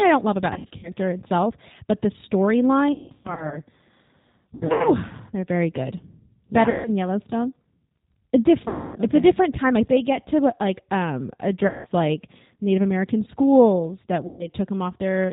I don't love about his character itself, but the storylines are really whew, they're very good, better than Yellowstone. different. Okay. It's a different time. Like they get to uh, like um address like Native American schools that where took them off their